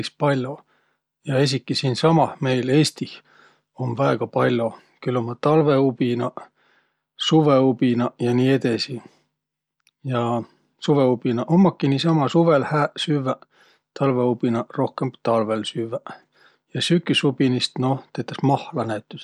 pall'o ja esiki siinsamah meil Eestih um väega pall'o. Külh ummaq talvõubinaq, suvõubinaq ja nii edesi. Ja suvõubinaq ummaki niisama suvõl hääq süvväq, talvõubinaq rohkõmb talvõl süvväq. Ja süküsubinist, noh, tetäs mahla näütüses.